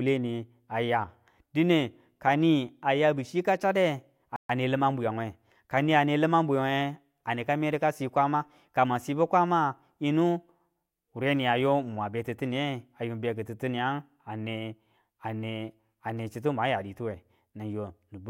wuwule niye aya. Dine kani a yabu chi ka chade, ane limang bwiyanwe, ka niya ne liman bwiya. Nguwe ane ka medu kasi kwama, ka mwan sibu kwama yinu wure ni a yo mwan be titiniye? a yung beki titiniyang ane ane ane chitu mwan yadi tiwe nan yo nibiu